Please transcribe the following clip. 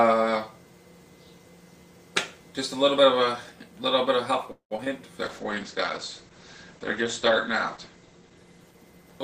Uh, just a little bit of a little bit of helpful hint for you guys that are just starting out.